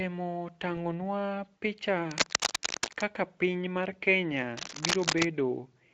otemo tang'onwa picha kaka piny mar Kenya biro bedo